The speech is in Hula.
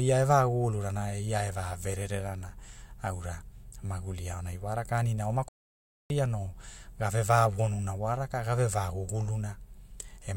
ia e va gugulurana e ia e va vererenana, aura, maguli aonai wa raka anina oma ia no gave va wonuna wa raka gave va guguluna, e